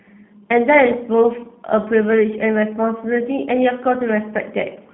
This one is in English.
and that is both a privilege and a responsibility and you've got to respect that